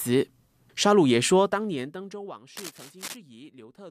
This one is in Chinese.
司。沙鲁也说，当年登州王室曾经质疑刘特